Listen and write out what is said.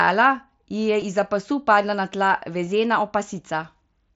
vstala, ji je izza pasu padla na tla vezena opasica.